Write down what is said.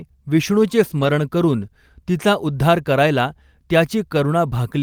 विष्णूचे स्मरण करुन, तिचा उद्धार करायला त्याची करुणा भाकली.